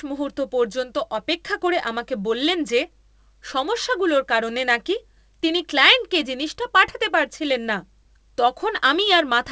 মুহূর্ত পর্যন্ত অপেক্ষা করে আমাকে বললেন যে সমস্যাগুলোর কারণে নাকি তিনি ক্লায়েন্টকে জিনিসটা পাঠাতে পারছিলেন না, তখন আমি আর মাথার